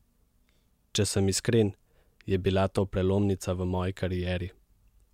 Če sem iskren, je bila to prelomnica v moji karieri.